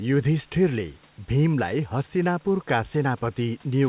युधिष्ठिरले भीमलाई हस्तिनापुरका सेनापति